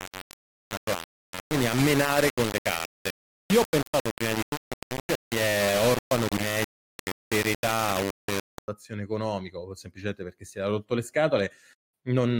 una, una, plancia, quindi a menare con le carte. Io ho pensato prima di tutto, ad esempio, a chi è orfano di Magic, che per età o per dotazione economica o semplicemente perché si era rotto le scatole, non,